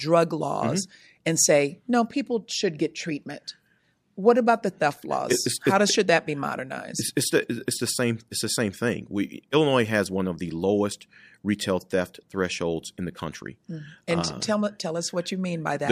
drug laws mm-hmm. and say no people should get treatment. What about the theft laws? It's, it's, How does, should that be modernized? It's, it's, the it's the same it's the same thing. We Illinois has one of the lowest retail theft thresholds in the country. Mm. And uh, tell tell us what you mean by that